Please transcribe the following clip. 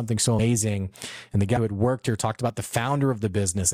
something so amazing? And the guy who had worked here talked about the founder of the business